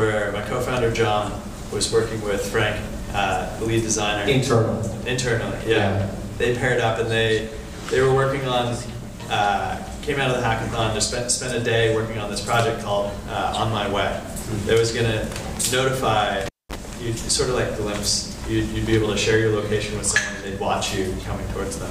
where my co-founder John was working with Frank, uh, the lead designer. internally. Internally, yeah. yeah. They paired up and they they were working on. Uh, came out of the hackathon to spend spent a day working on this project called uh, On My Way. Hmm. That was gonna notify you, sort of like Glympse you'd, you'd be able to share your location with someone and they'd watch you coming towards